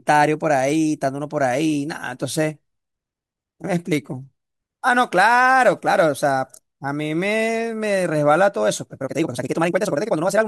comentario por ahí, dándonos por ahí, nada, entonces, ¿me explico? Ah, no, claro, claro, o sea, a mí me, me resbala todo eso, pues, pero que te digo, pues, o sea, que hay que tomar en cuenta eso. Acuérdate que cuando uno va a hacer algo, uno